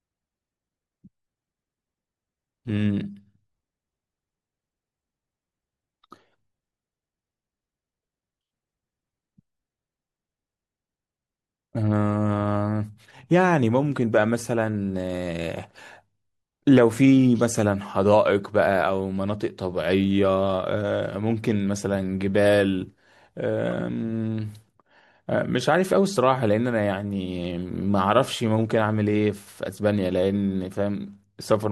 امم آه يعني ممكن بقى مثلا لو في مثلا حدائق بقى او مناطق طبيعية آه، ممكن مثلا جبال آم، آه، مش عارف اوي الصراحة لان انا يعني ما اعرفش ممكن اعمل ايه في اسبانيا لان فاهم السفر